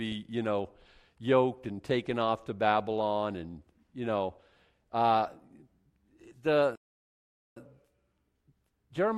be, you know, yoked and taken off to Babylon and, you know, uh, the Jeremiah